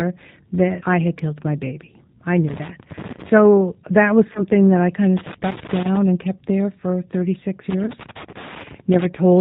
that I had killed my baby. I knew that. So that was something that I kind of stuffed down and kept there for 36 years. Never told